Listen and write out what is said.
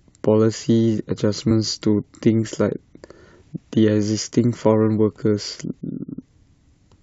policy adjustments to things like the existing foreign worker